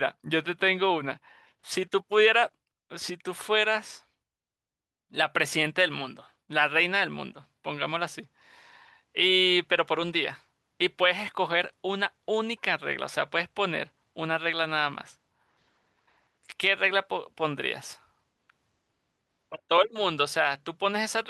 yo te tengo una. Si tú pudieras, si tú fueras la presidenta del mundo, la reina del mundo, pongámoslo así, y pero por un día, y puedes escoger una única regla, o sea, puedes poner una regla nada más. ¿Qué regla po- pondrías? Todo el mundo, o sea, tú pones esa